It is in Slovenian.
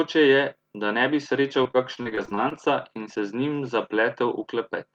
je, da ne bi srečal kakšnega znanca in se z njim zapletel v klepet.